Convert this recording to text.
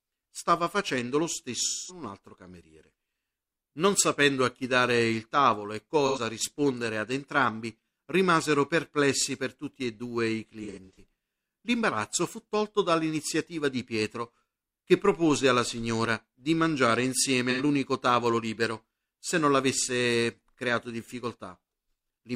stava facendo lo stesso altro cameriere. Non sapendo a chi dare il tavolo e cosa rispondere ad entrambi, rimasero perplessi per tutti e due i clienti. L'imbarazzo fu tolto dall'iniziativa di Pietro, che propose alla signora di mangiare insieme all'unico tavolo libero, se non l'avesse creato difficoltà.